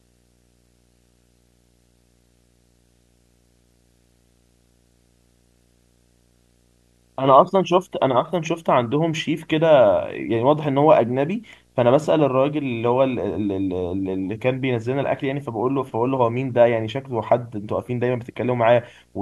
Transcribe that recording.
انا اصلا شفت انا اصلا شفت عندهم شيف كده يعني واضح ان هو اجنبي فانا بسأل الراجل اللي هو ال- ال- ال- ال- اللي كان بينزل لنا الاكل يعني فبقول له فبقول له هو مين ده يعني شكله حد انتوا واقفين دايما بتتكلموا معاه